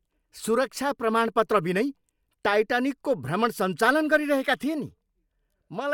सुरक्षा प्रमाणपत्र बिनै टाइटानिकको भ्रमण सञ्चालन गरिरहेका थिए नि। मलाई